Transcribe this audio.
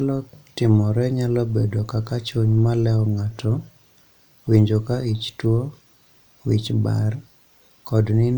nyalo timore nyalo bedo kaka chuny maleo ng'ato (winjo ka ich tuo), wich bar, kod nindo